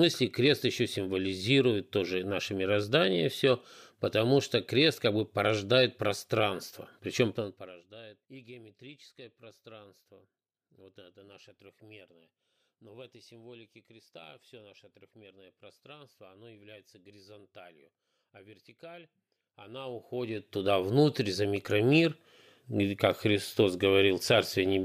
смысле крест еще символизирует тоже наше мироздание, все, потому что крест как бы порождает пространство. Причем он порождает и геометрическое пространство, вот это наше трехмерное. Но в этой символике креста все наше трехмерное пространство, оно является горизонталью, а вертикаль, она уходит туда внутрь, за микромир, как Христос говорил, Царствие